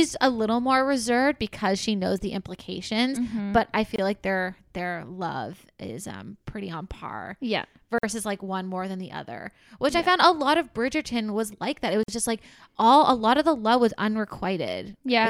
She's a little more reserved because she knows the implications, mm-hmm. but I feel like their their love is um pretty on par. Yeah. Versus like one more than the other. Which yeah. I found a lot of Bridgerton was like that. It was just like all a lot of the love was unrequited. Yeah. Is